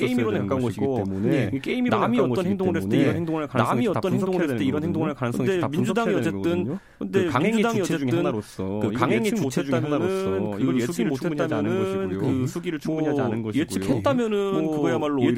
되는 것이고 게임 이론에 가까운 것이기 때문에 네. 남이 어떤 행동을 했을 때 이런 행동을 할 가능성이 다 분석해야 되는 거거든요. 근데 민주당이 어쨌든 그 강행의 주체 중의 하나로서 이걸 예측 못했다면은 그 수기를 충분히 하지 않은 것이고요. 네. 뭐